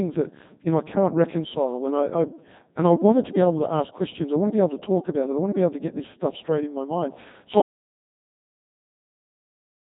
things that, you know, I can't reconcile. And I, I, and I wanted to be able to ask questions. I want to be able to talk about it. I want to be able to get this stuff straight in my mind. So